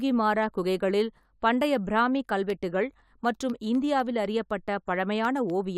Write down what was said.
ஜோகிமாரா குகைகளில் பண்டைய பிராமி கல்வெட்டுகள் மற்றும் இந்தியாவில் அறியப்பட்ட பழமையான ஓவியம்